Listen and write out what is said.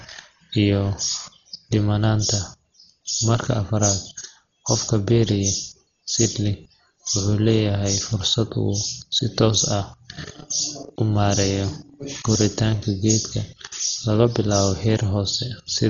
iyo dhimanaanta. Marka afraad, qofka beera seedling wuxuu leeyahay fursad uu si toos ah u maareeyo koritaanka geedka laga bilaabo heer hoose, sida